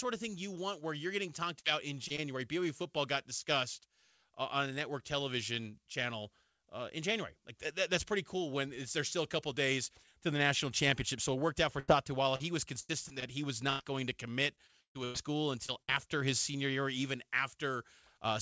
sort of thing you want, where you're getting talked about in January. BYU football got discussed uh, on a network television channel uh, in January. Like th- th- that's pretty cool when there's still a couple days to the national championship. So it worked out for Satuala. He was consistent that he was not going to commit to a school until after his senior year, even after uh,